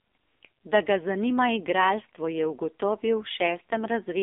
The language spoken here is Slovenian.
Da ga zanima igralstvo, je ugotovil v šestem razredu